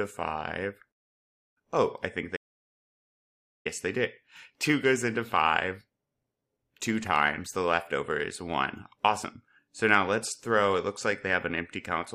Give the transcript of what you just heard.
5. Oh, I think they Yes, they did. 2 goes into 5 two times. The leftover is 1. Awesome. So now let's throw, it looks like they have an empty console